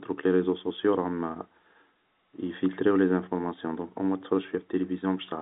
دروك لي ريزو صوصيو راهم يفيلتريو لي زانفورماسيون, دونك اوموان تتفرج شوية في التلفيزيون باش تعرف